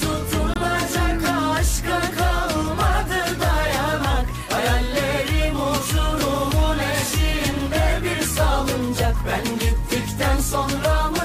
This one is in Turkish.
tutunacak aşka kalmadı dayanak Hayallerim uçurumun eşiğinde bir salıncak Ben gittikten sonra mı